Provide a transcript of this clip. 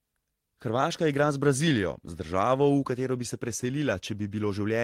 Hrvaška igra z Brazilijo, z državo, v katero bi se preselila, če bi bilo življenje,